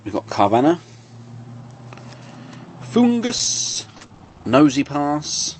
we've got Carvanha, Foongus, Nosy Pass,